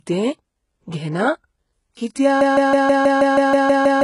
कितें, घेना? कित्याक?